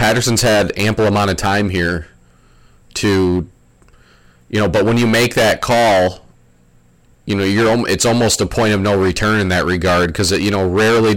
Patterson's had ample amount of time here to, you know, but when you make that call, you know, you're it's almost a point of no return in that regard because you know rarely